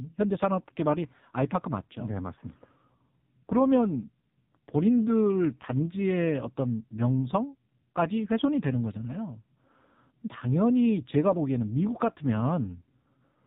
현대산업개발이 아이파크 맞죠? 네, 맞습니다. 그러면 본인들 단지의 어떤 명성까지 훼손이 되는 거잖아요. 당연히 제가 보기에는 미국 같으면